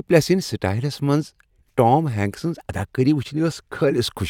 لیس in سیئٹل"س منٛز Tom Hanks سنٛز اداکٲری وچھنہِ ٲس خٲلص